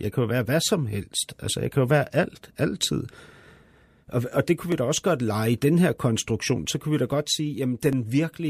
jeg kan jo være hvad som helst. Altså, jeg kan jo være alt. Altid. Og, og det kunne vi da også godt lege i den her konstruktion. Så kunne vi da godt sige, jamen den virkelige